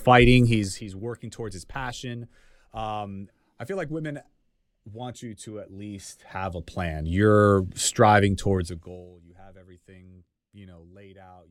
fighting, he's he's working towards his passion. Um, I feel like women want you to at least have a plan. You're striving towards a goal. You have everything, you know, laid out.